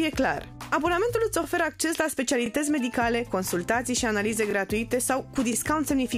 clar, Abonamentul îți oferă acces la specialități medicale, consultații și analize gratuite sau cu discount